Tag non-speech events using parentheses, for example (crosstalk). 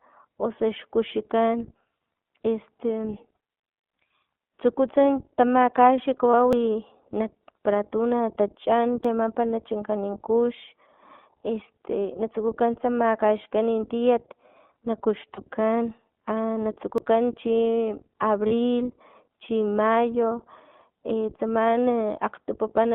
osu xkuxikan este tsukutsa tamakax kawawi na para tu na natachan cheama para na chankani kux, este na tsulukan makaxkan tiat na kuxtukan a na tsukukan chi abril chi mayo, (hesitation) tsaman e akgtu papa